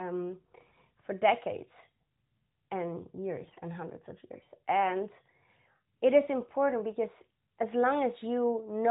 um, for decades and years and hundreds of years. And it is important because as long as you know